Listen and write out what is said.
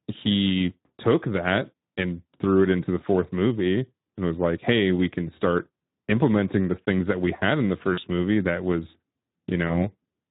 he took that and threw it into the fourth movie and was like, "Hey, we can start implementing the things that we had in the first movie that was, you know,